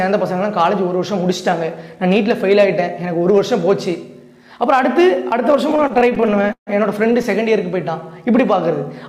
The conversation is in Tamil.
சேர்ந்த பசங்களாம் காலேஜ் ஒரு வருஷம் முடிச்சிட்டாங்க நான் நீட்டில் ஃபெயில் ஆகிட்டேன் எனக்கு ஒரு வருஷம் போச்சு அப்புறம் அடுத்து அடுத்த வருஷமும் நான் ட்ரை பண்ணுவேன் என்னோடய ஃப்ரெண்டு செகண்ட் இயருக்கு போயிட்டான் இப்படி பார்க்குறது